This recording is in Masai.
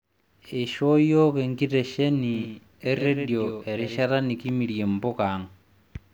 Eishoo yiok enkitesheni e rendio erishara enikimirie mpuka ang'